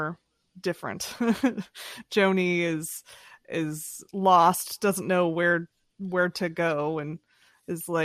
different. Joni is is lost, doesn't know where where to go and is like